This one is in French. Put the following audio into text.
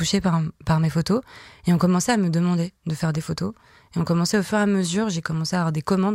touchées par, par mes photos et ont commencé à me demander de faire des photos. Et ont commencé au fur et à mesure, j'ai commencé à avoir des commandes